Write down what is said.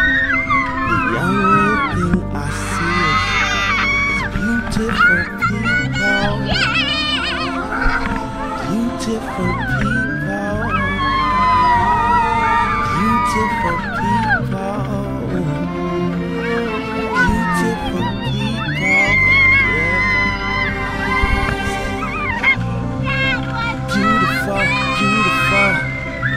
the only thing I see is beautiful people, beautiful people.